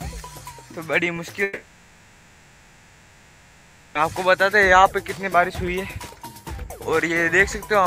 पे तो बड़ी मुश्किल आपको बताते हैं यहाँ पे कितनी बारिश हुई है और ये देख सकते हो